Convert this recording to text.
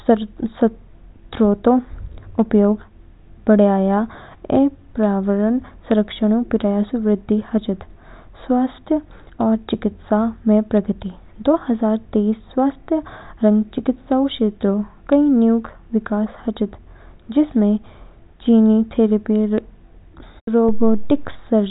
स्रोतोंऊ उपयोग बढ़याया ऐ पर्यावरण संरक्षणऊ प्रयासऊ वृद्धि हाचिद। स्वास्थ्य और चिकित्सा में प्रगति दो हजार तेईसऊ स्वास्थ्य रंग चिकित्साऊ क्षेत्रऊ कई न्यूग विकास हाचिद, जिनमें जीन थेरेपी, रोबोटिक्स